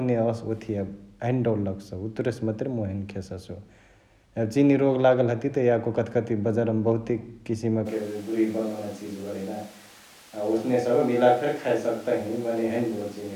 मने ओथिया हैने डौल लगसउ उतुरे मतुरे मुइ हैने खेससु । एबे चिनिरोग लगल हतिय त यको कथिकथी बजारअवा मा बहुते किसिमम क गुरिह बनवना चिज बडई ना ओसने सभ मिलाके फेरी खाय सकतही मने हैने बडउ चिनी